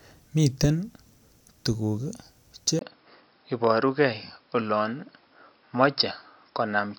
miten tuguk cheiburugei olon mochei konam